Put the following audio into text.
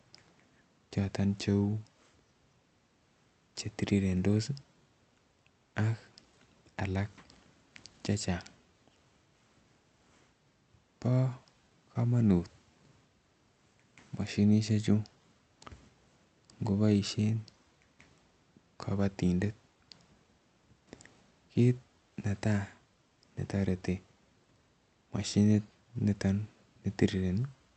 choton chetirirendos ak alak chechang. Bo komonut moshinishek chuu ngoboishen kobotindet kit netai netoreti moshinit niton nitirireni